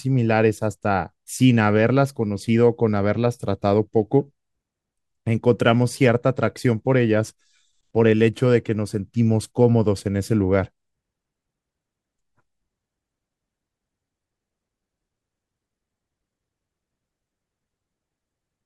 similares hasta sin haberlas conocido, con haberlas tratado poco, encontramos cierta atracción por ellas por el hecho de que nos sentimos cómodos en ese lugar.